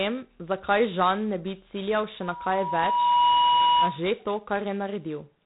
vem, zakaj Žan ne bi ciljal še na kaj več, kot na že to, kar je naredil.